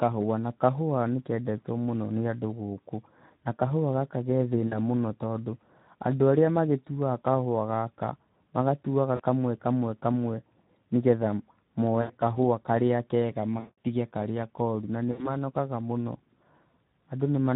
kahũa na kahũa nĩ kendetwo mũno nĩ andũ gũkũ, na kahũa gaka ge thĩna mũno, tondũ andũ arĩa magĩtuaga kahũa gaka magatuaga kamwe kamwe kamwe, nĩgetha mooe kahũa karĩa kega, matige karĩa koru, na nĩ manogaga mũno. Andũ nĩ